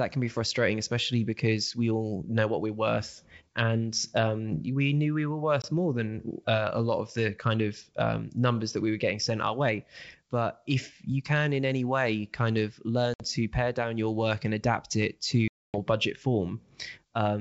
that can be frustrating, especially because we all know what we're worth, and um, we knew we were worth more than uh, a lot of the kind of um, numbers that we were getting sent our way. But if you can, in any way, kind of learn to pare down your work and adapt it to more budget form,